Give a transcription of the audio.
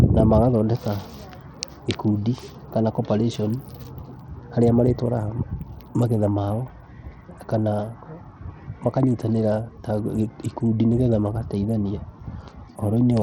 na magathondeka ikundi kana cs] cooperation harĩa marĩtwaraga magetha mao kana makanyitanĩra ta ikundi nĩgetha magateithania ũhoro-inĩ